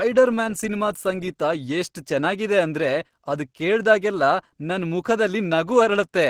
Spider Man ಸಿನ್ಮಾದ್ ಸಂಗೀತ ಎಷ್ಟ್ ಚೆನ್ನಾಗಿದೆ ಅಂದ್ರೆ ಅದ್ ಕೇಳ್ದಾಗೆಲ್ಲ ನನ್ ಮುಖದಲ್ಲಿ ನಗು ಅರಳತ್ತೆ.